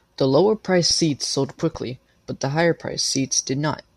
The lower-priced seats sold quickly, but the higher-priced seats did not.